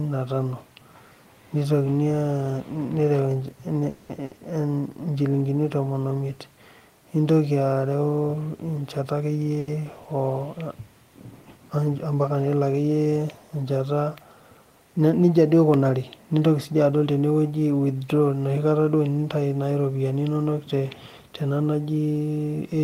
nchilingini tomon omiet nintoki arew enchata akeyie nintoki adoli emoshi kata enintau iropiyiani inonok te